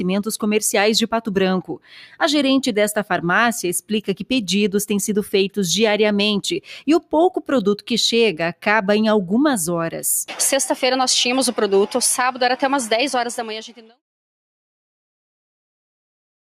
comerciais de Pato Branco. A gerente desta farmácia explica que pedidos têm sido feitos diariamente e o pouco produto que chega acaba em algumas horas. Sexta-feira nós tínhamos o produto, sábado era até umas 10 horas da manhã, a gente não tinha mais, acabou todo o estoque.